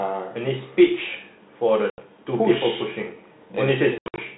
and this speech for the two people pushing only says push